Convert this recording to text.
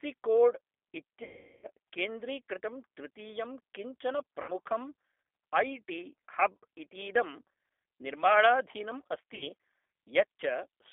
कोझिकोड् इत्यत्र केन्द्रीकृतं तृतीयं किञ्चन प्रमुखं ऐ टी हब् इतीदं निर्माणाधीनम् अस्ति यच्च